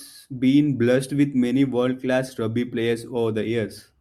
been blessed with many world-class rugby players over the years.